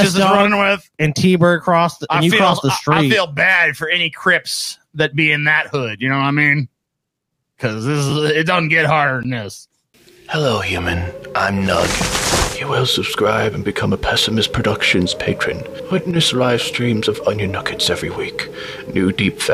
S-Dog is running with, and T Bird crossed, and I you feel, crossed the street. I, I feel bad for any Crips that be in that hood. You know what I mean? Because this is, it doesn't get harder than this. Hello, human. I'm Nug may well subscribe and become a Pessimist Productions patron. Witness live streams of Onion Nuggetz every week, new Deep